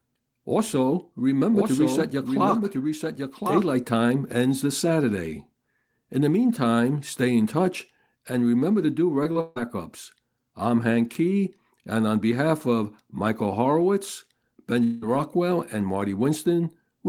Also, remember to reset your clock. Daylight time ends this Saturday. In the meantime, stay in touch and remember to do regular backups. I'm Hank Kee, and on behalf of Michael Horowitz, Benjamin Rockwell, and Marty Winston,